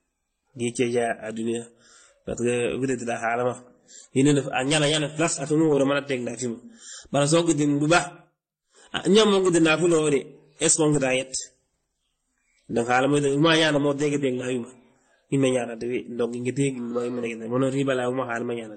gii jjéj a dúniyaa, basgo wil títa a Haala ma hínooni anñaana ñaani fraŧ a fi ma húrin yaa umada teegle a fi ma. Bari so ugiti gdúba, ha ndu uyaa so ugiti nafúl wo de, hesgo ungita ayet? nda Haala ma wi ma añaana mo ujang a teega a wi ma, wi ma hi ñaanati wi. Dong ginti undúba, wii mmada gitile unan riibale, a wi ma Haala ma ñaanatini.